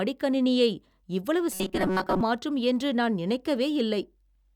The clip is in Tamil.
மடிக்கணினியை இவ்வளவு சீக்கிரமாக மாற்றும் என்று நான் நினைக்கவே இல்லை!